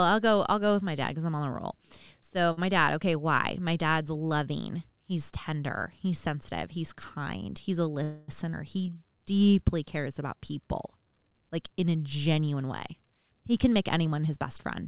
I'll go I'll go with my dad because I'm on a roll. So my dad, okay, why? My dad's loving. He's tender. He's sensitive. He's kind. He's a listener. He deeply cares about people. Like in a genuine way. He can make anyone his best friend.